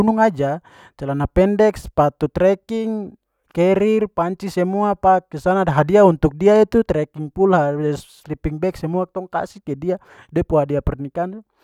gunung aja, celana pendek, sepatu tracking, carier, panci semua apa ke sana. Ada hadiah untuk dia itu tracking sleeping bag semua tong kasi ke dia de pu hadiah pernikahan tu,